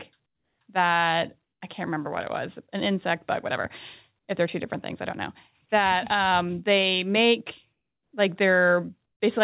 that I can't remember what it was, an insect, bug, whatever. If they're two different things, I don't know. That um, they make like their basically